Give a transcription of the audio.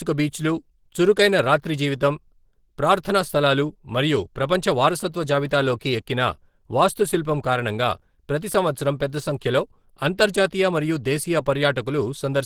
ఇసుక బీచ్లు, చురుకైన రాత్రి జీవితం, ప్రార్థనా స్థలాలు మరియు ప్రపంచ వారసత్వ జాబితాలోకి ఎక్కిన వాస్తుశిల్పం కారణంగా ప్రతి సంవత్సరం పెద్ద సంఖ్యలో అంతర్జాతీయ మరియు దేశీయ పర్యాటకులు